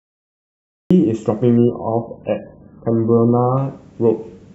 Joelle is dropping me off at Cranborne Road